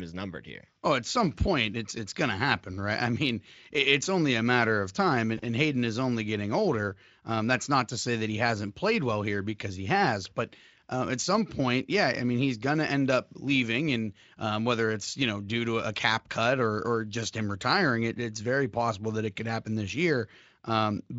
is numbered here. Oh, at some point, it's it's going to happen, right? I mean, it's only a matter of time, and, and Haden is only getting older. Um, that's not to say that he hasn't played well here because he has, but uh, at some point, yeah, I mean, he's going to end up leaving. And um, whether it's, you know, due to a cap cut or, or just him retiring, it, it's very possible that it could happen this year. Um,